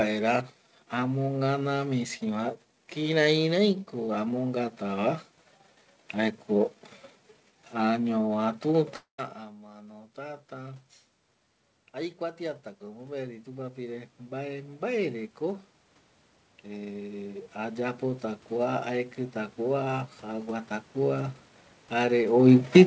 vaera amogana misi va kirai rai ko amo gasta va jaeko, añovatu ta, amoanota ta, aikuatia ta ko mopeti tupapire mbae mbae re ko eh ayapota kua, aekita kua, aguata kua jare oupiti